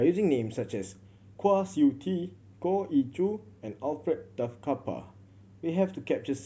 using names such as Kwa Siew Tee Goh Ee Choo and Alfred Duff Cooper we have to capture